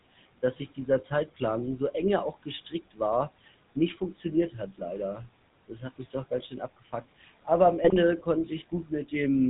dass sich dieser Zeitplan, so enge auch gestrickt war, nicht funktioniert hat, leider. Das hat mich doch ganz schön abgefuckt. Aber am Ende konnte ich gut mit dem,